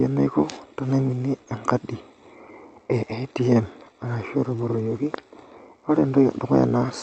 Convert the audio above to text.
enaiko tenaiminie enkadi e ATM arashu etupurroyioki, ore entoki edukuya naas